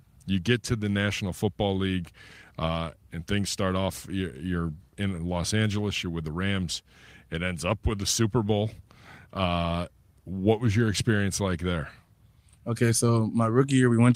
You get to the National Football League, uh, and things start off. You're in Los Angeles. You're with the Rams. It ends up with the Super Bowl. Uh, what was your experience like there? Okay, so my rookie year, we went